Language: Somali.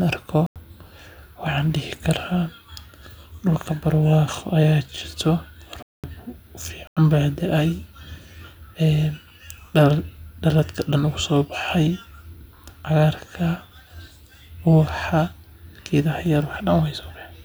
arko waxaan dihi karaa dulka barwaaqo ayaa jirto ayaa daay cagaar ayaa soo baxay geedaha waxaas dan waay soo baxeen.